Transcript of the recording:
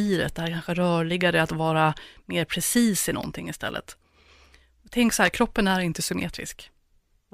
det här kanske rörligare, att vara mer precis i någonting istället. Tänk så här, kroppen är inte symmetrisk.